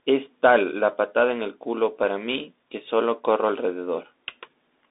Es tal la patada en el culo para mí, que solo corro alrededor.